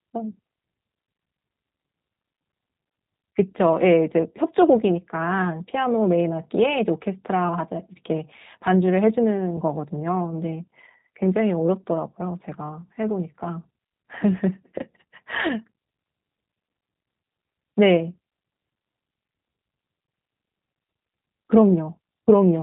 그쵸. 예, 이제 협주곡이니까 피아노 메인 악기에 이제 오케스트라 하자 이렇게 반주를 해주는 거거든요. 근데 굉장히 어렵더라고요. 제가 해보니까. 네, 그럼요. 그럼요.